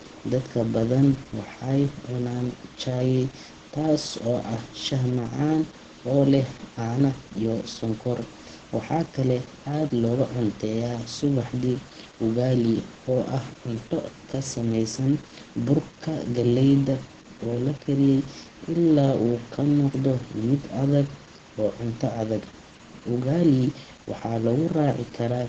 dadka badan waxay cunaan chai, taas oo ah shaah macaan oo leh caano iyo sonkor. Waxaa kaloo aad looga cunteeyaa subaxdii ugali, oo ah cunto ka samaysan burka galleyda oo la kariyay ilaa uu ka noqdo mid adag oo cunto adag. Ugali waxaa lagu raaci karaa